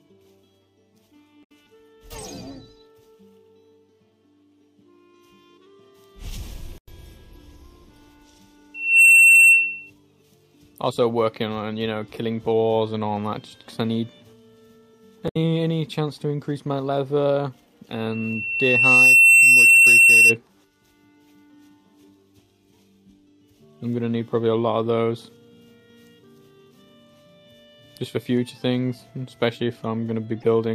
Also working on, you know, killing boars and all that, just because I need any any chance to increase my leather and deer hide, much appreciated. I'm going to need probably a lot of those. Just for future things, especially if I'm going to be building.